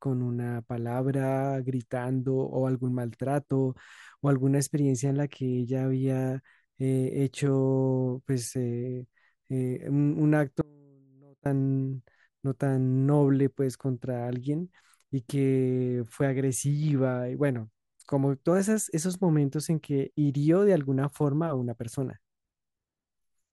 con una palabra, gritando o algún maltrato o alguna experiencia en la que ella había eh, hecho pues eh, eh, un, un acto tan, no tan noble pues contra alguien y que fue agresiva y bueno, como todos esos momentos en que hirió de alguna forma a una persona.